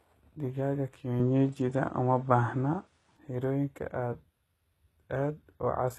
Digaaga kienyejidha uma baahna xirooyinka aad u casri